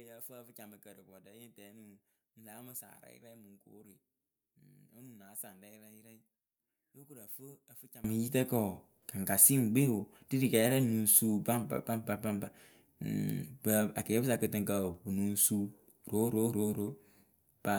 yǝǝ fɨ ǝfɨcamɨkǝ rɨ vɔɖǝ onuŋ ŋ lǝyamɨsaŋ rɛyɩ rɛyɩ mɨŋ koroe ɨŋ onunasaŋ rɛyɩ rɛyɩ rɛyɩ rɛyɩ. yokorǝfɨ ǝfɨcamǝ yitǝkǝ wɔɔ caŋkasɩ ŋwɨkpe wɔɔ ri rɨ krɛ nɨŋ suu baŋba baŋba baŋba ɨŋ bɨ akpɨsa kɨtɨŋkǝ wɔɔ pɨlɨŋ suu rooroorooroo. paa